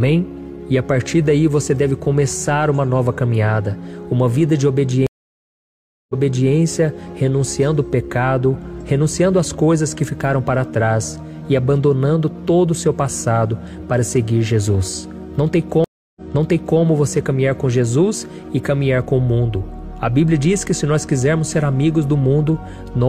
Amém? E a partir daí você deve começar uma nova caminhada, uma vida de obediência, renunciando o pecado, renunciando às coisas que ficaram para trás e abandonando todo o seu passado para seguir Jesus. Não tem como você caminhar com Jesus e caminhar com o mundo. A Bíblia diz que se nós quisermos ser amigos do mundo,